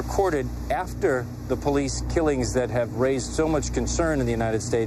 recorded after the police killings that have raised so much concern in the United States.